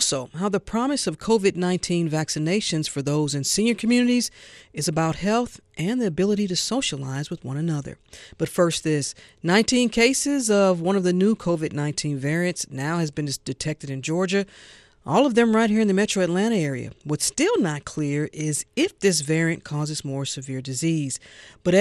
also, how the promise of COVID 19 vaccinations for those in senior communities is about health and the ability to socialize with one another. But first, this 19 cases of one of the new COVID 19 variants now has been detected in Georgia all of them right here in the metro Atlanta area. What's still not clear is if this variant causes more severe disease, but